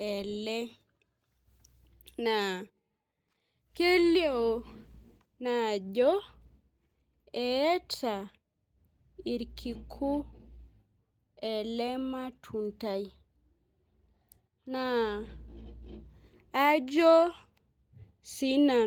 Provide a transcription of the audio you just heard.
ele, naa kelio naa ajo keata ilkiku ele matundai, naa ajo sii